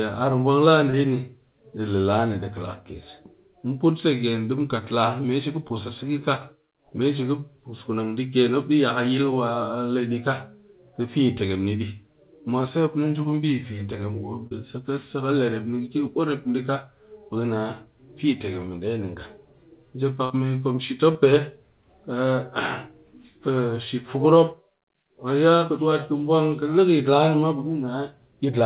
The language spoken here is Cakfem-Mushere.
ar vwang lani nde ni bɨ di le kelak kyes, mu put se ken mu kat la mese kɨ pus a sekika me she mop yak a yil wa le di ka tɨ fi tgehm ni dɨ, mwase mop ni ji ku me bi fitgem ku ka saka le rep ni di kɨ but rep di ka bi dɨ fitgehm jep pak me kom shit mop pe fukur mop ku ka duut kɨ vwang har yit lani dɨ fi le kɨ yit